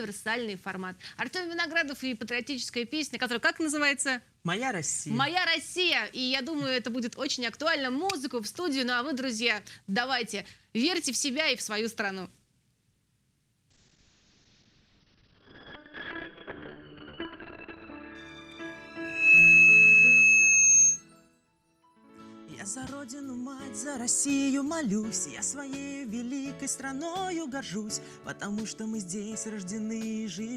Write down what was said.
«Универсальный формат». Артем Виноградов и патриотическая песня, которая как называется? «Моя Россия». «Моя Россия». И я думаю, это будет очень актуально. Музыку в студию. Ну а вы, друзья, давайте, верьте в себя и в свою страну. родину, мать, за Россию молюсь. Я своей великой страною горжусь, потому что мы здесь рождены и